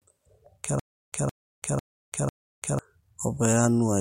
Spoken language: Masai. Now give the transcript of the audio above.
Keramat oo bayoanuwai